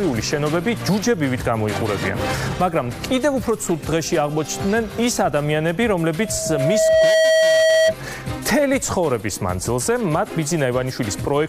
შენობები ჯუჯებივით გამოიყურებიან. მაგრამ კიდევ უფრო ცუდ დღეში აღმოჩნდნენ ის ადამიანები, რომლებიც მის გვერდ გვერდით ბინადრობენ. თელი ცხოვრების მანძილზე მათ ბიძინა ივანიშვილის